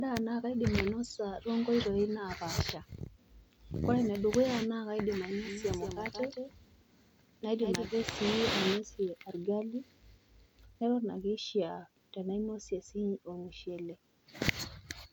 daa naa kaidim ainosie toonkoitoi naapasha. Ore enedukuya naa kaidim ainosa emukate naidim ake sii ainosie olrgali neton ake ishaa tenainosie olmushule.